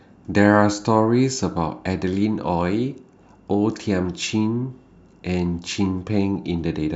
There Are stories about Adeline Ooi O Thiam Chin and Chin Peng in The